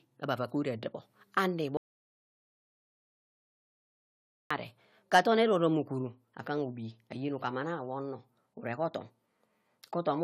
abbeh aua goat edubor. Anor iburu, arear, ke adorn ero-nome uguru, agaha ugbi ayenne ugumaha mmeh ohor ureh ge odum, ke odum